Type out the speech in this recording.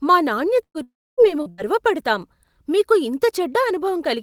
మా నాణ్యత మేము గర్వపడతాం, మీకు ఇంత చెడ్డ అనుభవం